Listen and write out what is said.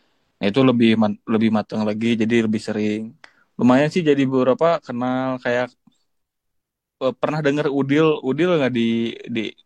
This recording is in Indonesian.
Nah, itu lebih man- lebih matang lagi, jadi lebih sering. Lumayan sih jadi beberapa kenal kayak eh, pernah dengar Udil, Udil nggak di di